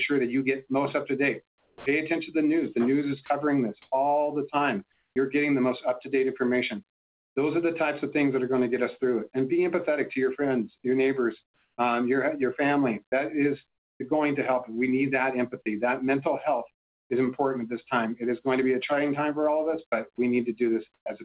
sure that you get most up to date. pay attention to the news. The news is covering this all the time. You're getting the most up to date information. Those are the types of things that are going to get us through And be empathetic to your friends, your neighbors, um, your your family. That is going to help. We need that empathy, that mental health is important at this time. It is going to be a trying time for all of us, but we need to do this as